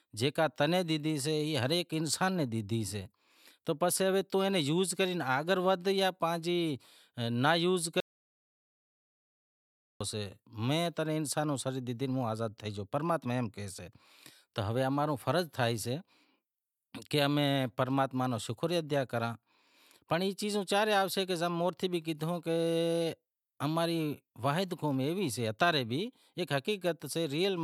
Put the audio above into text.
را تنیں ڈیدہی سے ہر ایک انسان نیں ڈیدہی سے تو پسے وی تو یوز کرے آگر ودہے گیا یا ناں یوز کرے سے، موں تنیں ہر ایک شیز ڈے آزاد تھی گیو، تو ہوے امارو فرض تھائیسے کہ ہوے امیں پرماتما رو شکریو ادا کراں پنڑ اتاری ایک حقیقت سے ریئل